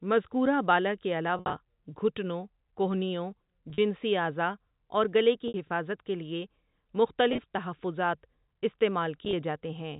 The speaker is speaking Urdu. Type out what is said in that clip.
مذکورہ بالا کے علاوہ، گھٹنوں، کہنیوں، جنسی اعضاء اور گلے کی حفاظت کے لیے مختلف تحفظات استعمال کیے جاتے ہیں۔